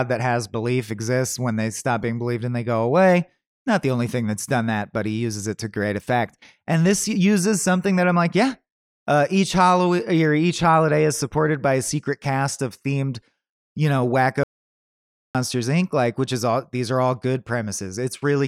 that has belief exists. When they stop being believed and they go away, not the only thing that's done that, but he uses it to great effect. And this uses something that I'm like, yeah. Uh, each Halloween or each holiday is supported by a secret cast of themed you know, wackos Monsters Inc., like, which is all these are all good premises. It's really